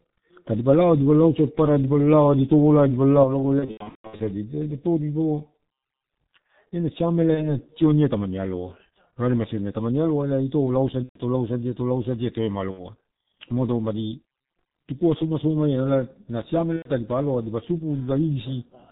tadipa lao, tadipalo laosai dipole lao, lago ela dipa amaloasadia dipa toru dipaua ena siamela tioni tamani aloa raremaisodina, tamani aloa ito lausadiato lausadiiato ausadiato eh maloua umado madi tuku aso asomeui ela na siamela tadipa aloa dipa subu dipa isi